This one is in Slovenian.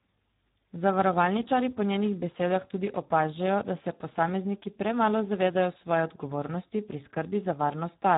Zavarovalničarji po njenih besedah tudi opažajo, da se posamezniki premalo zavedajo svoje odgovornosti pri skrbi za varno